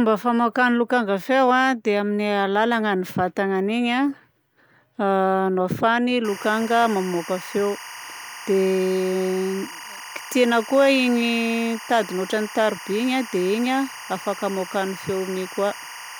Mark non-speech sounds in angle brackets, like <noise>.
fomba famoakan'ny lokanga feo a dia amin'ny alalagna vatagnany igny a a <hesitation> no ahafahan'ny lokanga mamoaka feo. Dia <hesitation> kitihina koa igny tadiny ohatran'ny tarobia igny a dia igny a afaka hamoakany feo mi koa.